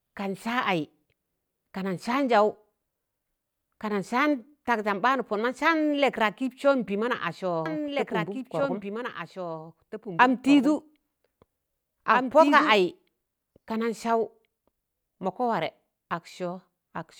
kan sa ai, ka nan saanjaụ ka nan saan tagzam ɓaanụ, pọn ma san lẹkra ki sọọ n'pi mana a sọọ ta pụmbụm, kọrgụm, am tụdụ, ag pọd ga ai, kanan saụ, mọ ka warẹ ag sọọ ag